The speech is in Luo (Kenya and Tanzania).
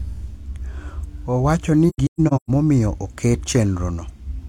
Owacho ni gino momiyo oket chenrono